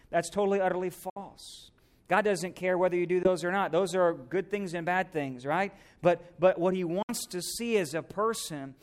That's totally, utterly false. God doesn't care whether you do those or not. Those are good things and bad things, right? But, but what He wants to see is a person